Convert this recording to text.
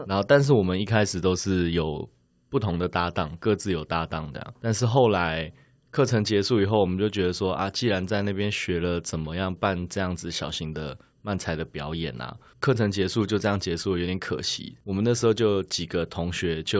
然后但是我们一开始都是有不同的搭档，各自有搭档的，但是后来课程结束以后，我们就觉得说啊，既然在那边学了怎么样办这样子小型的。漫才的表演啊，课程结束就这样结束，有点可惜。我们那时候就几个同学就